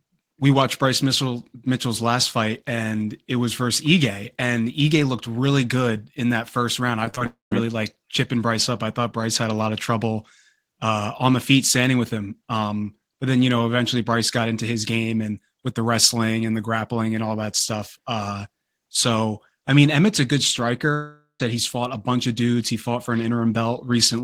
we watched Bryce Mitchell, Mitchell's last fight, and it was versus Ige, and Ige looked really good in that first round. I thought really like chipping Bryce up. I thought Bryce had a lot of trouble uh, on the feet standing with him. Um, but then you know, eventually Bryce got into his game and with the wrestling and the grappling and all that stuff. Uh, so I mean, Emmett's a good striker. said, he's fought a bunch of dudes. He fought for an interim belt recently.